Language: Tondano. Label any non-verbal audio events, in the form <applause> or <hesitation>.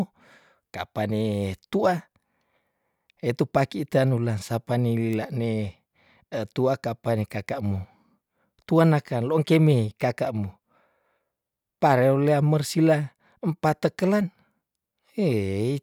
ka pane tua, he tu paki tanula sapa ne lila ne <hesitation> tua kapane kakamu, tua naka lo ong ke mei kakamu pare rulia mersila empa te kelen hei